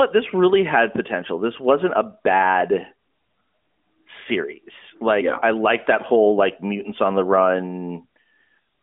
what, this really had potential. This wasn't a bad series. Like yeah. I like that whole like mutants on the run,